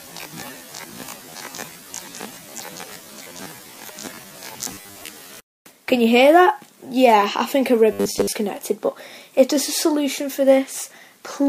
Can you hear that? Yeah, I think a ribbon's disconnected, but if there's a solution for this,